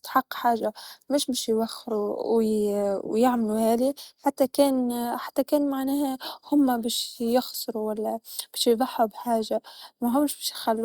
راح أخذ